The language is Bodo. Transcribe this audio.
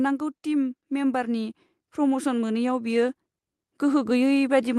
मोन्नांगौ टिम मेम्बारनि प्रम'सन मोनैयाव बियो गोहो गैयै बायदि मोन्दों।